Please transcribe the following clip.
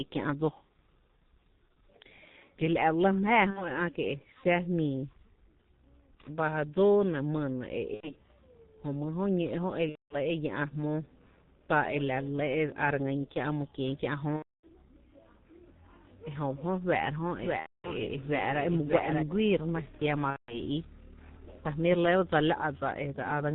í kiá’ dsóó kila’ ba lɇ my jáaá jö e xaa jmii ba dsóó re nɇ my re nɇ e rem y jö ñóó’ jö e lɇ e llⱥ’ re jmóó ta ela re lɇ e re á re ngýn kiä’ my kien, kiä’ jöö ejö ba jö re fⱥⱥ’ra jö e e fⱥⱥ’ra e my guá’n my guíí re nɇ jiama íí ta jmí’ re lɇ re dse á dse